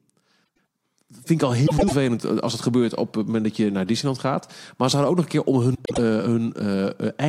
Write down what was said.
Vind ik al heel vervelend als het gebeurt op het moment dat je naar Disneyland gaat. Maar ze hadden ook nog een keer om hun, uh, hun